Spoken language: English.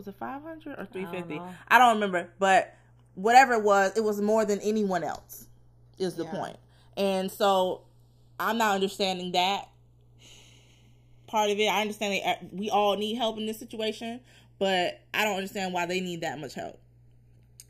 it five hundred or three fifty? I, don't remember, but whatever it was, it was more than anyone else. Is the yeah. point. and so I'm not understanding that part of it. I understand that uh, we all need help in this situation, but I don't understand why they need that much help.